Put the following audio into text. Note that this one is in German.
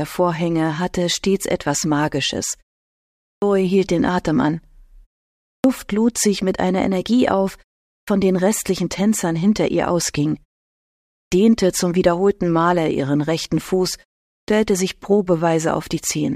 Vorhänge hatte stets etwas Magisches. Chloe hielt den Atem an. Luft lud sich mit einer Energie auf, von den restlichen Tänzern hinter ihr ausging. dehnte zum wiederholten Male ihren rechten Fuß stellte sich probeweise auf die Zehen.